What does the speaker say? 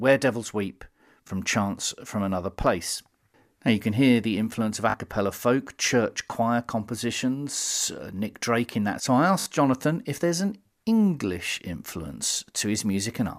Where Devils Weep from Chants from Another Place. Now you can hear the influence of a cappella folk, church choir compositions, uh, Nick Drake in that. So I asked Jonathan if there's an English influence to his music and